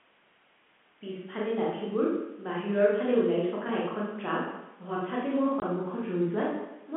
পিছফালে লাঠিবোৰ বাহিৰৰ ফালে ওলাই থকা এখন ট্ৰাক হঠাতে মোৰ সন্মুখত ৰৈ যোৱাত